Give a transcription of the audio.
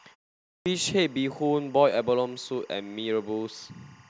fish head bee hoon boiled abalone soup and Mee rebus